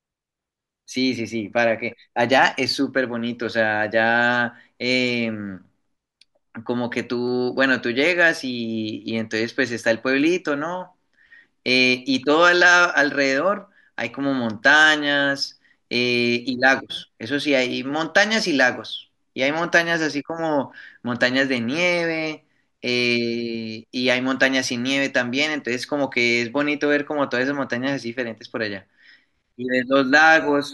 sí, sí, sí, para que allá es súper bonito, o sea, allá... em, como que tú, bueno, tú llegas y, y entonces pues está el pueblito, ¿no? Eh, y todo al la- alrededor hay como montañas eh, y lagos. Eso sí, hay montañas y lagos. Y hay montañas así como montañas de nieve eh, y hay montañas sin nieve también. Entonces como que es bonito ver como todas esas montañas así diferentes por allá. Y ves los lagos.